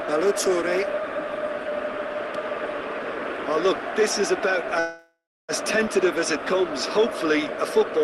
Balotore. Oh, look, this is about as tentative as it comes. Hopefully, a football